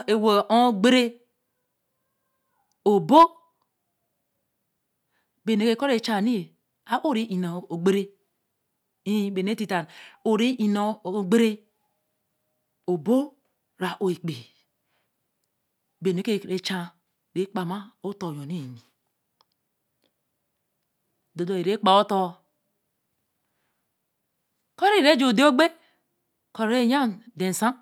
wo okpere obo, be nu re ke ko re chen ni, a ō re ne o kpe ru nri be re tita a-ō re ne okpere oba ra ō epeii, be nu re kere. chen wen kpa ma oton yon ni dor dor re ra kpaā oton, ko re ra ju der okpen ko re yen ada n nsa